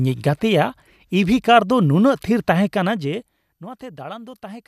ᱜᱟᱛᱮᱭᱟᱜ ᱤᱵᱷᱤ ᱠᱟᱨ ᱫᱚ ᱱᱩᱱᱟᱹᱜ ᱛᱷᱤᱨ ᱛᱟᱦᱮᱸ ᱠᱟᱱᱟ ᱡᱮ ᱱᱚᱶᱟᱛᱮ ᱫᱟᱲᱟᱱ ᱫᱚ ᱛᱟᱦᱮᱸ